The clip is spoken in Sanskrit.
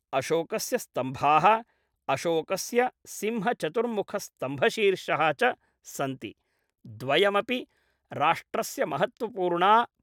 अशोकस्य स्तम्भाः, अशोकस्य सिंहचतुर्मुखस्तम्भशीर्षः च सन्ति, द्वयमपि राष्ट्रस्यमहत्त्वपूर्णा